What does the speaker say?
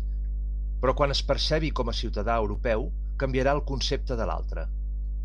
Però quan es percebi com a ciutadà europeu, canviarà el concepte de l'altre.